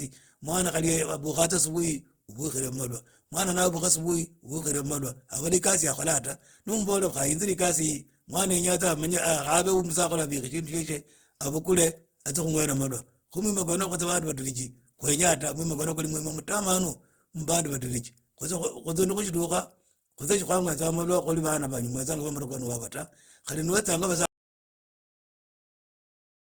Mwana avukhatsa asupuhi uvukhile malwa. Mwana navukha asupuhi uvukhile malwa. Avula ikasi yaakholaa ta, nuumbola khahinzire ikasiiyi, mwana yenyatsa akhave wa musakhulu avikhi shindu shieshe, avukule atsi khung'wera malwa. Khu mwima kwenoko khutse vandu vatirichi khwenyaa ta, kwenoko ni mwima mutamanu mmbandu vatirichi. Khutse nikhushitukha khutse shikhwang'wetsaa malwa khuli vana vang'wetsaa malwa matukhu kanu vava ta, khali niwatsaa wa vasakhulu